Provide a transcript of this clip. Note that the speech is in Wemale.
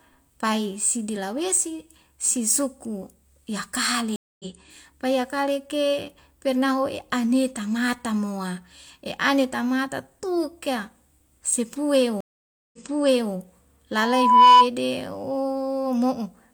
Kai sidilawesi sisuku yakali pai ya kaleke perna hoya' ane tamata moa e'ane tamata tu kea sepue o lalei huwei yede o mo'o